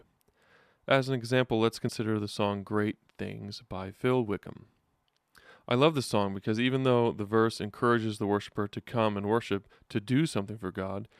As an example, let's consider the song Great Things by Phil Wickham. I love this song because even though the verse encourages the worshiper to come and worship, to do something for God,